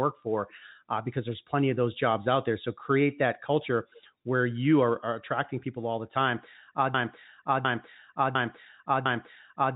work for, uh, because there's plenty of those jobs out there. So create that culture where you are, are attracting people all the time. Uh,